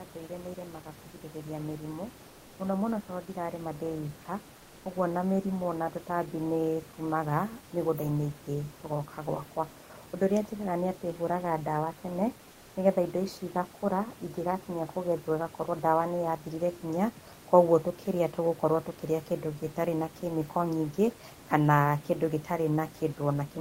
ndũire nĩ iremaga kũgirĩrĩria mĩrimũ, mũno mũno tondũ ndirarĩma ndĩ wika, ũguo na mĩrimũ na tũtambi nĩ tuumaga mĩgũnda-inĩ tũgoka gwakwa. Ũndũ ũrĩa njĩkaga nĩ atĩ hũũraga ndawa tene, nĩ getha indo ici igakũra, ingĩgakinya kũgethwo ĩgakorwo ndawa nĩ yathirire hinya, kwoguo tũkĩrĩa tũgũkorũo tũkĩrĩa kĩndũ gĩtarĩ na chemical nyingĩ, kana kĩndũ gĩtarĩ na kĩndũ o na